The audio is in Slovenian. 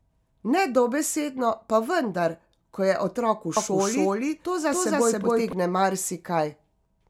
Ne dobesedno, pa vendar, ko je otrok v šoli, to za seboj potegne marsikaj.